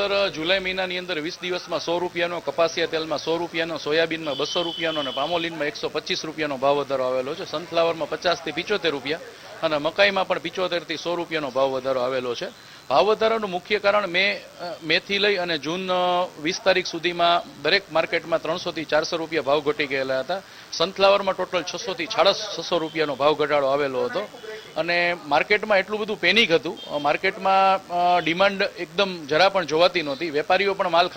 જુલાઈ મહિનાની અંદર વીસ દિવસમાં સો રૂપિયાનો કપાસિયા તેલમાં સો રૂપિયાનો સોયાબીનમાં બસો રૂપિયાનો અને પામોલીનમાં એકસો પચીસ રૂપિયાનો ભાવ વધારો આવેલો છે સનફ્લાવરમાં પચાસથી પિચોતેર રૂપિયા અને મકાઈમાં પણ પિચોતેરથી સો રૂપિયાનો ભાવ વધારો આવેલો છે ભાવ વધારાનું મુખ્ય કારણ મે મેથી લઈ અને જૂન વીસ તારીખ સુધીમાં દરેક માર્કેટમાં ત્રણસોથી ચારસો રૂપિયા ભાવ ઘટી ગયેલા હતા સનફ્લાવરમાં ટોટલ છસોથી સાડા છસો રૂપિયાનો ભાવ ઘટાડો આવેલો હતો અને માર્કેટમાં એટલું બધું પેનિક હતું માર્કેટમાં ડિમાન્ડ એકદમ જરા પણ જોવાતી નહોતી વેપારીઓ પણ માલ